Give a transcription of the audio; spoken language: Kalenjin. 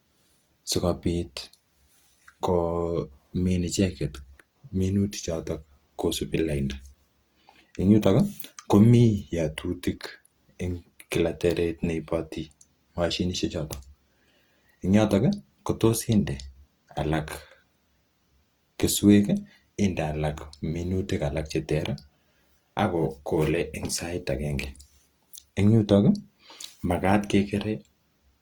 sikobit komin icheket minutik choton kosibgei ag tuguklain en yuton komiten ngatutik en kila imbaret neibati mashinishek choton en yoton kotos inde anan inde keswek minutik alak cheterter akokole en sait age en yuton komakat kegere